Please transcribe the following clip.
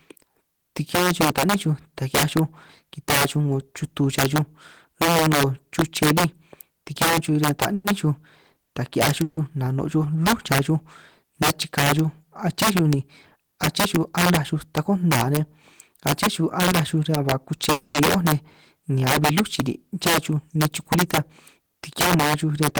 tikián xuj riñan ta'ní xuj taj ki'hiaj xuj kita'a xuj kita'a xuj 'ngo chutu cha xuj, ro'min 'ngo chuche lí tikián xuj riñan ta'nín xuj taj ki'hiaj xuj nano' xuj lú cha xuj, nachikaj aché xuj aché xuj anaj takó nna nej aché xuj anaj xuj riñan ba kuche hio'ó nej, ni abi lú chiri' cha xuj nej chuku lí ta tikián ma'an xuj riñan